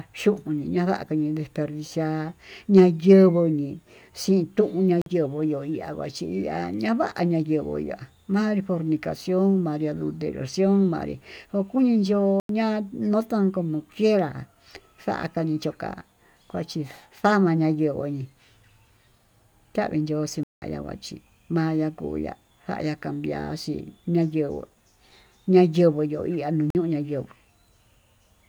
yuu ñii ñandakañi superviciá ña'a yenguó ñii xii tuña yenguó yo'ó yavaxhí ihá ñayava yenguá yovoya ma'a formicación ma'a yuu forticacionmanrí hu kunii yo'ó, na'a noxtan como kierá ndakani choka'á kuachi xamaya yengu'ó ya'á chavii yo'o machá kuachí xamii yoya kuaya chuya'á ñaya'a cambiaxhí, yenguó ña nyeguó yo'o ña'a yenguó.